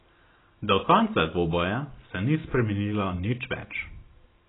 Do konca dvoboja se ni spremenilo nič več.